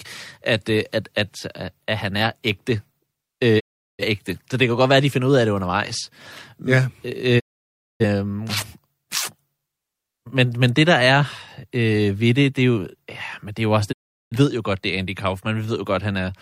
at, øh, at, at, at, at han er ægte øh, er ægte. Så det kan godt være, at de finder ud af det undervejs. Ja. Øh, øh, men, men det, der er øh, ved det, det er, jo, ja, men det er jo også det ved jo godt, det er Andy Kaufman, vi ved jo godt, han er